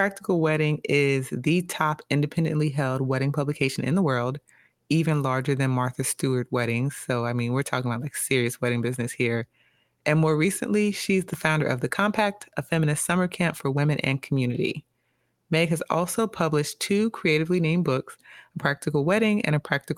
Practical Wedding is the top independently held wedding publication in the world, even larger than Martha Stewart weddings. So, I mean, we're talking about like serious wedding business here and more recently, she's the founder of The Compact, a feminist summer camp for women and community. Meg has also published two creatively named books, A Practical Wedding and A Practical